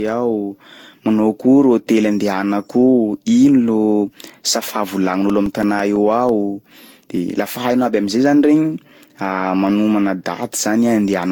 ao, manao akory hôtely andehanako, ino lô safà volagnin'olo am'tanà io ao de lafa hainao aby am'zay zany regny magnomana daty zany iha andehananao